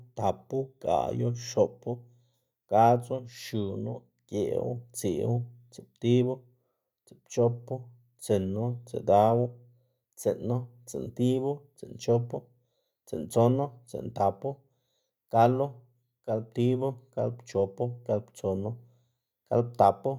tapu, gaꞌyu, xopu, gadzu, xunu, geꞌwu, tsiꞌwu, tsiꞌptibu, tsiꞌpchopu, tsinu, tsiꞌdawu, tsiꞌnu, tsiꞌntib, tsiꞌnchopu, tsiꞌntsonu, tsiꞌntapu, galu, galptibu, galpchopu, galptsonu, galptapu,